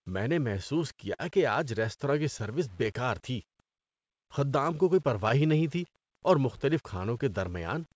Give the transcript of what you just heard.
میں نے محسوس کیا کہ آج ریستوراں کی سروس بے کار تھی۔ خدام کو کوئی پرواہ ہی نہیں تھی اور مختلف کھانوں کے درمیان